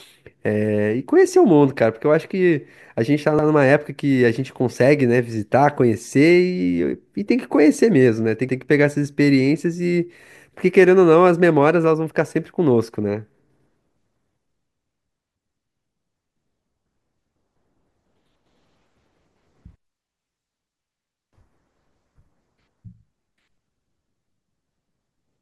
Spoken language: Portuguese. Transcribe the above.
É, e conhecer o mundo, cara, porque eu acho que a gente tá numa época que a gente consegue, né, visitar, conhecer e, e tem que conhecer mesmo, né? Tem que pegar essas experiências e, porque querendo ou não, as memórias elas vão ficar sempre conosco, né?